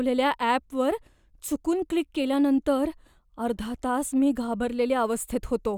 पाठवलेल्या ॲपवर चुकून क्लिक केल्यानंतर अर्धा तास मी घाबरलेल्या अवस्थेत होतो.